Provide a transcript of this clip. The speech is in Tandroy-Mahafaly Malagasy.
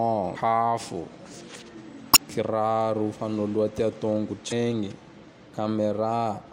Sakafo, Kiraro fanoloa ty atongotsy egny, Caméra.